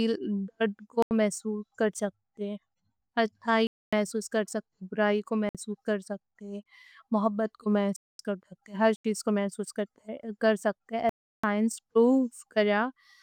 کر سکتے، درد کو محسوس کر سکتے، دُکھ کو محسوس کر سکتے، اچھائی محسوس کر سکتے، بُرائی کو محسوس کر سکتے، محبت کو محسوس کر سکتے۔ ہر چیز کو محسوس کر سکتے۔ سائنس پروف کریا،